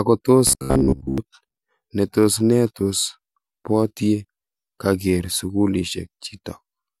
Ako tos kanukut ne tos ne tos pot ye kaker sukulishek chitok.?